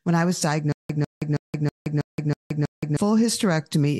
when I was diagnosed full hysterectomy